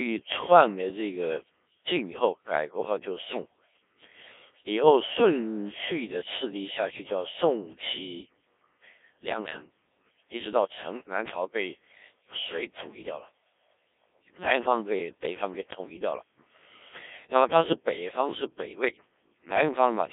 裕篡了这个晋以后改国号就宋，以后顺序的次第下去叫宋齐梁陈，一直到陈南朝被隋统一掉了，南方被北方给统一掉了，那么当时北方是北魏，南方嘛